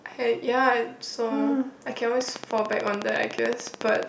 hey ya so I can always fall back on that I guess but